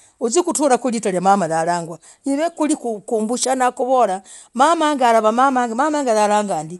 hutre ku litayalangwaa i've kukumbushane kuvolah mamahg alangwah ndii